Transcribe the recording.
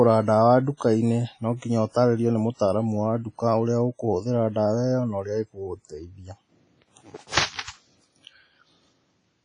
dawa duka-inĩ nonginya ũtarĩrio nĩ mũtaaramu wa duka ũrĩa ũkũhũthĩra dawa ĩyo na ũrĩa ĩgũgũteithia.